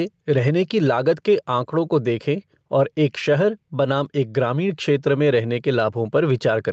रहने की लागत के आंकड़ों को देखें और एक शहर बनाम एक ग्रामीण क्षेत्र में रहने के लाभों पर विचार